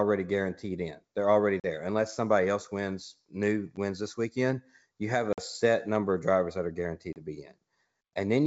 already guaranteed in. They're already there. Unless somebody else wins new wins this weekend, you have a set number of drivers that are guaranteed be in. And then